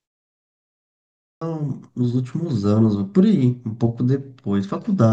Não, nos últimos anos, por aí, um pouco depois, faculdade,